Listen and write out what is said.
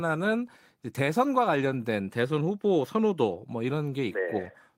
하나는 대선과 관련된 대선 후보 선호도 뭐 이런 게 있고 네.